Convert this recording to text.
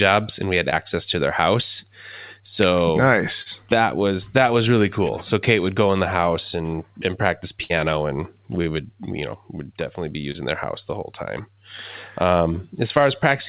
jobs, and we had access to their house. So nice. That was that was really cool. So Kate would go in the house and and practice piano, and we would you know would definitely be using their house the whole time. Um, as far as practicing